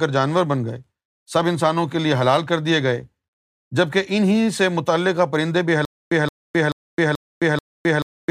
کر جانور بن گئے سب انسانوں کے لیے حلال کر دیے گئے جب کہ انہیں سے متعلقہ پرندے بھی حلال